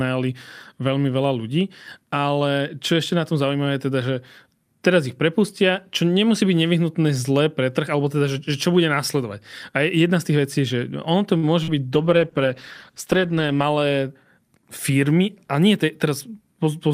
najali veľmi veľa ľudí, ale čo ešte na tom zaujímavé je teda, že teraz ich prepustia, čo nemusí byť nevyhnutné zlé pre trh, alebo teda, že, že čo bude následovať. A jedna z tých vecí je, že ono to môže byť dobré pre stredné, malé firmy, a nie te, teraz